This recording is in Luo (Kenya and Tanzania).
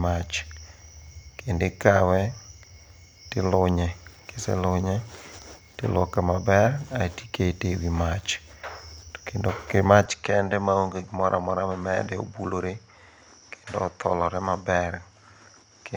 mach kendo ikawe tilunye, kiselunye tiluoke maber aeto ikete e wi mach to kendo mach kende maonge gimoro amora mimede obulore kendo otholore maber